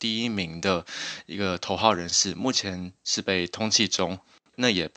第一名的一个头号人士，目前是被通缉中，那也